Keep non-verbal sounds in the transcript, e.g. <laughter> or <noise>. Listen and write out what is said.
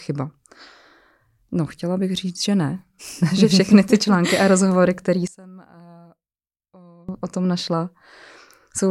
chyba. No, chtěla bych říct, že ne. <laughs> že všechny ty články a rozhovory, které jsem eh, o, o tom našla, jsou